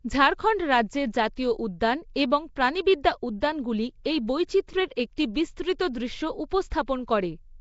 ঝাড়খন্ড রাজ্যের জাতীয় উদ্যান এবং প্রাণীবিদ্যা উদ্যানগুলি এই বৈচিত্র্যের একটি বিস্তৃত দৃশ্য উপস্থাপন করে।